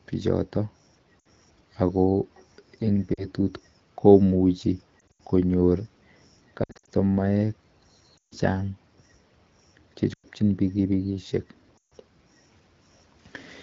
pichotok ako enmg petut konyoruu piik chechang chemeche kechopchii pikipikisheek